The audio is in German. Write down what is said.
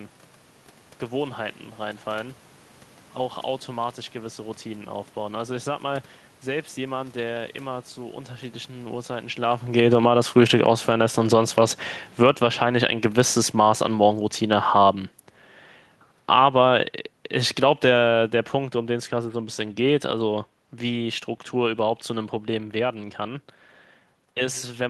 Gewohnheiten reinfallen, auch automatisch gewisse Routinen aufbauen. Also ich sag mal, selbst jemand, der immer zu unterschiedlichen Uhrzeiten schlafen geht und mal das Frühstück ausfallen lässt und sonst was, wird wahrscheinlich ein gewisses Maß an Morgenroutine haben. Aber ich glaube, der, der Punkt, um den es gerade so ein bisschen geht, also wie Struktur überhaupt zu einem Problem werden kann, Mhm. ist, wenn